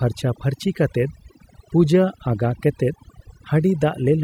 ᱯᱷᱟᱨᱪᱟ ᱯᱷᱟᱹᱨᱪᱤ ᱠᱟᱛᱮᱫ, ᱯᱩᱡᱟᱹ ᱟᱜᱟ ᱠᱮᱛᱮᱫ, ᱦᱟᱸᱰᱤ ᱫᱟᱜ ᱞᱮ